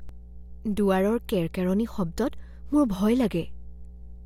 দুৱাৰৰ কেৰকেৰনি শব্দত মোৰ ভয় লাগে।